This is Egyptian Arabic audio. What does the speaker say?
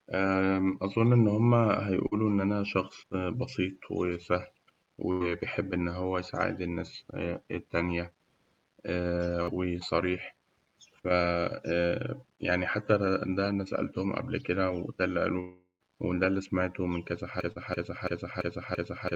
أظن إن هم هيقولوا إن أنا شخص بسيط وسهل، و بيحب إن هو يساعد الناس التانية، وصريح، ف ده حتى أنا سألتهم قبل كده وده اللي قالوه، وده اللي سمعتهم من كذا حد إن